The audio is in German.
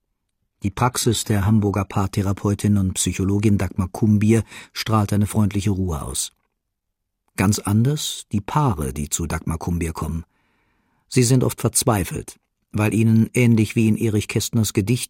Die Praxis der Hamburger Paartherapeutin und Psychologin Dagmar Kumbier strahlt eine freundliche Ruhe aus. Ganz anders die Paare, die zu Dagmar Kumbier kommen. Sie sind oft verzweifelt, weil ihnen, ähnlich wie in Erich Kästners Gedicht,